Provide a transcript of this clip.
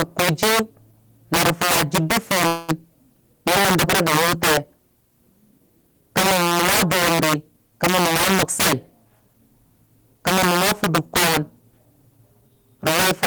nga kojiyʊ narə fʊtla jɨrdə fiyən me mən dəmre rə yokee kə mən nangnga bwiləmri kə mən nangnga məksai, kə mən nangnga fʊdə kwauwun rə wai